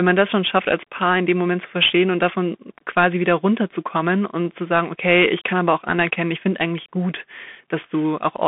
man das schon schafft, als Paar in dem Moment zu verstehen und davon quasi wieder runterzukommen und zu sagen, okay, ich kann aber auch anerkennen, ich finde eigentlich gut, dass du auch